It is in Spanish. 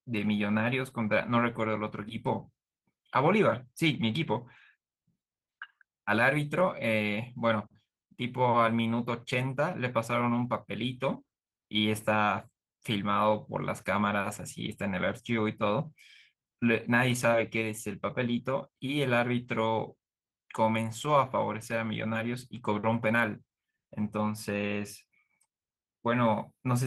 de Millonarios contra, no recuerdo el otro equipo, a Bolívar, sí, mi equipo al árbitro, eh, bueno, tipo al minuto 80 le pasaron un papelito y está filmado por las cámaras, así está en el archivo y todo. Le- nadie sabe qué es el papelito y el árbitro comenzó a favorecer a Millonarios y cobró un penal. Entonces, bueno, no sé